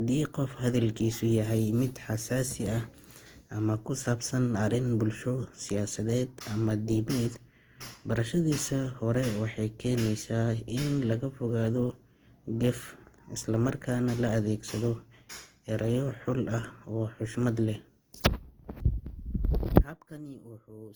hadii qof hadalkisa yahay miid xasasi aah Ama ku saabsan arrin bulsho siyaasadeed ama diineed barashadiisii hore waxay keenaysaa in laga fogaado geef islamarkaana la adeegsado erayo xul ah oo xushmad leh App kani wuxuu